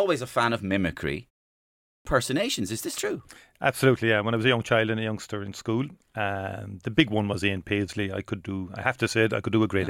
always a fan of mimicry impersonations. Is this true? Absolutely, yeah. When I was a young child and a youngster in school, um, the big one was Ian Paisley. I could do, I have to say it, I could do a great yeah.